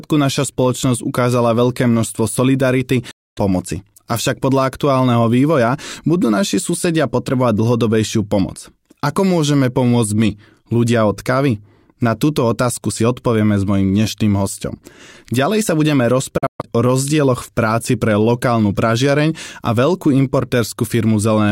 naša spoločnosť ukázala veľké množstvo solidarity pomoci. Avšak podľa aktuálneho vývoja budú naši susedia potrebovať dlhodobejšiu pomoc. Ako môžeme pomôcť my, ľudia od kavy? Na túto otázku si odpovieme s mojim dnešným hostom. Ďalej sa budeme rozprávať o rozdieloch v práci pre lokálnu pražiareň a veľkú importerskú firmu zeleného